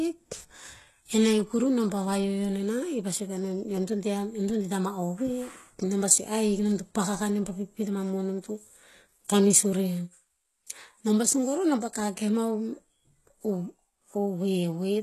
ahik- en ahik kuruh nom pa vahihio nenah, i pah sue nom, "eom to de eom to de tama o voe?" Nom pah sue, "ahik nom to pak akah pah pipit ma moh nom to kamis uren." Nom pah sun kuruh nom pah kakeh mah o hoe, hoe